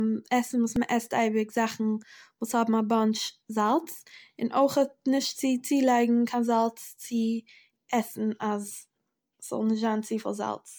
עסן וואס מ'עסט אייביג זאכן וואס האבן א באנטש זאלץ, און אויכעט נישט צו צולייגן קיין זאלץ צו עסן אז ס'זאל נישט זיין צופיל זאלץ.